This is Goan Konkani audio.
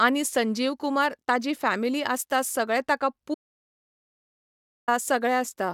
आनी संजीव कुमार ताजी फेमिली आसता सगळें ताका पूत आसता सगळें आसता